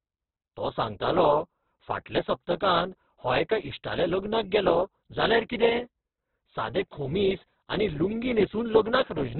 तो सांगतालो, फाटल्या सप्तकांत हो एका इश्टाल्या लग्नाक गेलो, जाल्यार कितें? सादें खोमीस आनी लुंगी न्हेसून लग्नाक